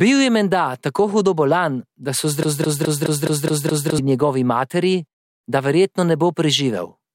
Bil je menda tako hudo bolan, da so njegovi materi, da verjetno ne bo preživel.